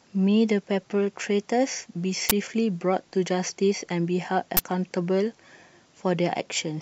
may the perpetrators be swiftly brought to justice and be held accountable for their actions